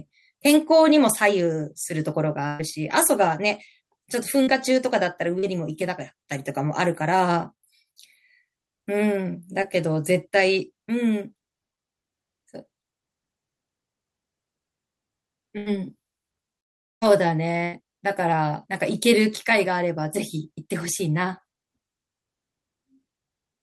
天候にも左右するところがあるし、阿蘇がね、ちょっと噴火中とかだったら上にも行けなかったりとかもあるから、うん。だけど絶対、うん、そううん。そうだね。だから、なんか行ける機会があれば、ぜひ行ってほしいな。